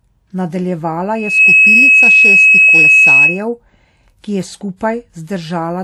Nadaljevala je skupinica šestih kolesarjev, ki je skupaj zdržala